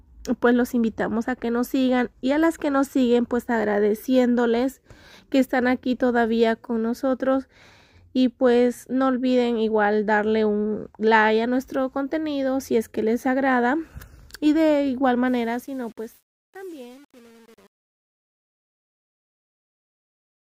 pues los invitamos a que nos sigan y a las que nos siguen, pues agradeciéndoles que están aquí todavía con nosotros. Y pues no olviden igual darle un like a nuestro contenido si es que les agrada. Y de igual manera, si no, pues también tienen el derecho a poner que no les gusta y se